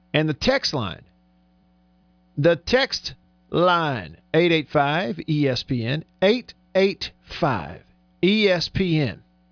and the text line. The text line, 885 ESPN, 885 ESPN